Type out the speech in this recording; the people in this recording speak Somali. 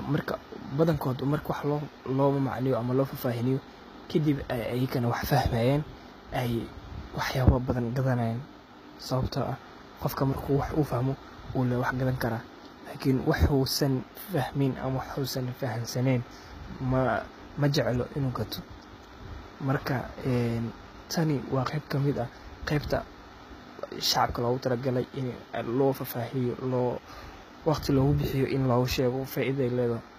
marka badan kood marka waa no macmacneyo ama loo fafahiyo kadib ey ayakana wax fahmayan eey wax yabo badan ey gadanayaan sawapto ah qofka marka uu wax fahmo luu wax gadan karaa wax uu san fahmi ama Usan fahansaneyn majeclo inuu gato. marka een tani waa qeyb kamid ah qeybta shacabka lagu talagale iney aad logu fafahiyo waqti logu bixiyo in lagu shego faidada ey ledahay.